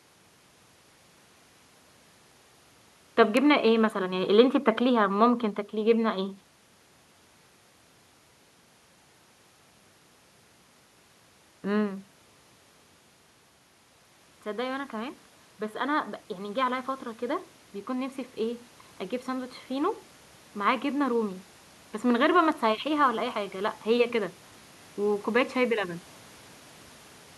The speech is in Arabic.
طب جبنه ايه مثلا يعني اللي انتي بتاكليها ممكن تاكليه جبنه ايه امم تصدقي وانا كمان بس انا ب... يعني جه عليا فتره كده بيكون نفسي في ايه اجيب ساندوتش فينو معاه جبنه رومي بس من غير بقى ما تسيحيها ولا اي حاجه لا هي كده وكوبايه شاي بلبن